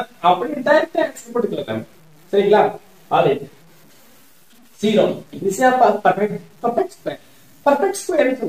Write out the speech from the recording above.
அப்படியே டைரக்டா ஆன்சர் போட்டுக்கலாம் சரிங்களா ஆலி ஜீரோ ஈஸியா perfect perfect square perfect square